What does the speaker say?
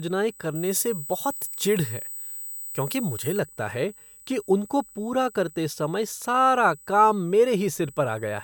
करने से बहुत चिढ़ है क्योंकि मुझे लगता है कि उनको पूरा करते समय सारा काम मेरे ही सिर पर आ गया